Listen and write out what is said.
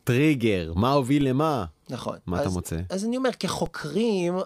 טריגר, מה הוביל למה. נכון. מה אז, אתה מוצא? אז אני אומר, כחוקרים